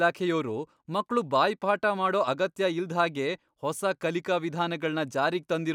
ಇಲಾಖೆಯೋರು ಮಕ್ಳು ಬಾಯ್ಪಾಠ ಮಾಡೋ ಅಗತ್ಯ ಇಲ್ದ್ಹಾಗೆ ಹೊಸ ಕಲಿಕಾ ವಿಧಾನಗಳ್ನ ಜಾರಿಗ್